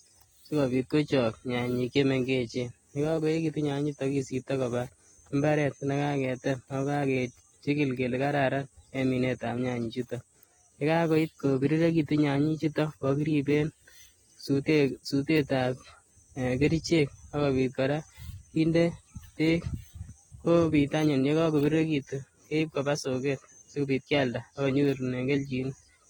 sikobit kochok nyanyik chemengechen yekakoeekitun nyanyik chuton kisipto koba mbaret nekaketem ako kakechigil kele kararan en minet ab tuguk chuton. Yekait kobirirekitu nyanyik chuton kokiribeen sutet ab kerichek akobit kora kinde beek kobit anyun yekabirirekitun keib koba soket sikobit kialda akonyorunen kelchin